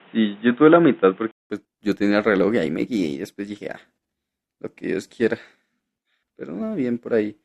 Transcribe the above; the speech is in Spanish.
Sí, yo tuve la mitad porque pues yo tenía el reloj y ahí me guié y después dije, ah, lo que Dios quiera. Pero no, bien por ahí.